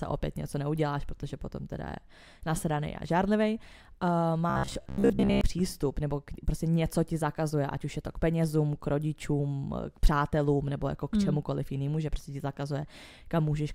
opět něco neuděláš, protože potom teda je nasranej a žárlivý. Uh, eh, máš ovlivněný přístup, nebo k, prostě něco ti zakazuje, ať už je to k penězům, k rodičům, k přátelům, nebo jako k hmm. čemukoliv jinému, že prostě ti zakazuje, kam můžeš,